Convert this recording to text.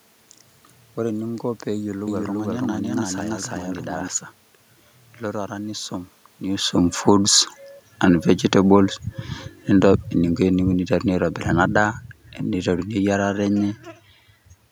Ore eninko peyiolou oltungani ena ningas aya oltungani darasa , nilo tata nisum foods and vegetables , eniko tenitobiri enadaa ,eniteruni eyierata enye